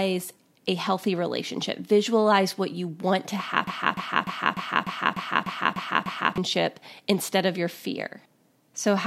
a healthy relationship, visualize what you want to happen. relationship instead of your fear. So, how